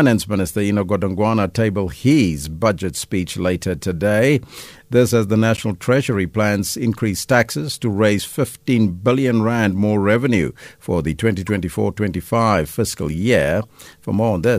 Finance Minister, Enoch Godongwana, table his budget speech later today. This as the National Treasury plans increased taxes to raise 15 billion rand more revenue for the 2024-25 fiscal year. For more on this,